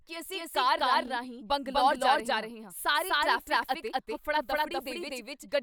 ਕੀ ਅਸੀਂ ਕਾਰ ਰਾਹੀਂ ਬੰਗਲੌਰ ਜਾ ਰਹੇ ਹਾਂ ਸਾਰੇ ਟ੍ਰੈਫਿਕ ਅਤੇ ਹਫੜਾ ਦਫੜੀ ਦੇ ਵਿੱਚ